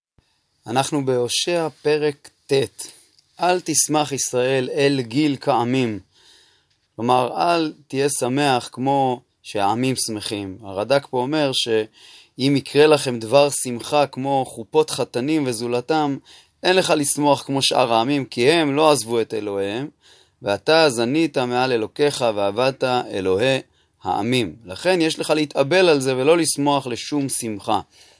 אנחנו בהושע פרק ט', אל תשמח ישראל אל גיל כעמים. כלומר, אל תהיה שמח כמו שהעמים שמחים. הרד"ק פה אומר שאם יקרה לכם דבר שמחה כמו חופות חתנים וזולתם, אין לך לשמוח כמו שאר העמים, כי הם לא עזבו את אלוהיהם, ואתה זנית מעל אלוקיך ועבדת אלוהי העמים. לכן יש לך להתאבל על זה ולא לשמוח לשום שמחה.